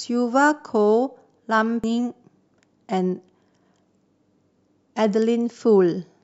Sylvia Kho Lam Nin and Adeline Foo